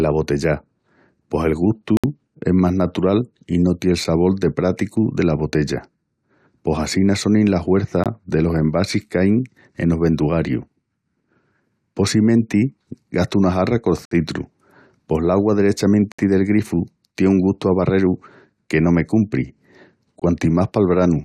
l'abotellá, pos el gustu es mas natural i no tié'l sabol del práticu dela botella, pos assina sonin la huerça delos envasis qu'ain enos venduarius. Possimenti gastu una jarra col citru, pos l'augua derechamenti del grifu tié un gustu a barreru que no me cumpri, quantimás pal branu